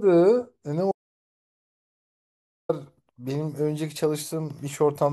E, ne olsun benim önceki çalıştığım iş ortamlarında